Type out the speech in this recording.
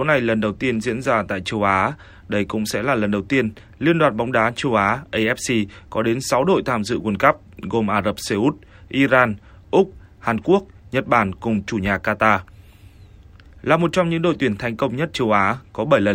này lần đầu tiên diễn ra tại châu Á. Đây cũng sẽ là lần đầu tiên Liên đoàn bóng đá châu Á AFC có đến 6 đội tham dự World Cup, gồm Ả Rập Xê Út, Iran, Úc, Hàn Quốc, Nhật Bản cùng chủ nhà Qatar. Là một trong những đội tuyển thành công nhất châu Á, có 7 lần